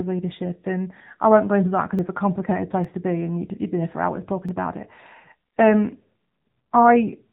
of leadership. And I won't go into that because it's a complicated place to be, and you'd, you'd be there for hours talking about it. Um, I